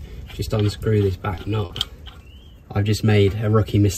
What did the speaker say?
just unscrew this back nut. I've just made a rookie